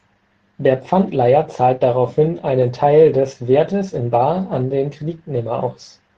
Der Pfandleiher zahlt daraufhin einen Teil des Wertes in bar an den Kreditnehmer aus.